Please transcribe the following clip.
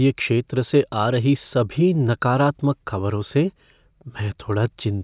क्षेत्र से आ रही सभी नकारात्मक खबरों से मैं थोड़ा